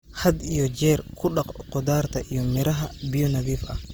Had iyo jeer ku dhaq khudaarta iyo miraha biyo nadiif ah.